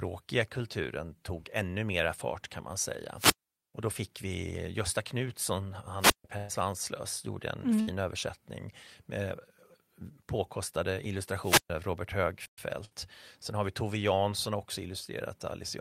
kulturen tog ännu mera fart kan man säga. Och då fick vi Gösta Knutsson, han Pelle Svanslös, gjorde en mm. fin översättning med påkostade illustrationer av Robert Högfeldt. Sen har vi Tove Jansson också illustrerat Alice i